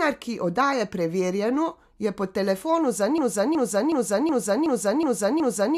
novinarki oddaje Preverjeno je po telefonu zanikal